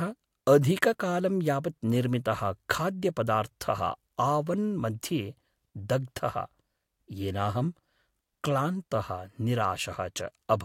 अधिककालं यावत् निर्मितः खाद्यपदार्थः आवन् मध्ये दग्धः, येनाहं क्लान्तः निराशः च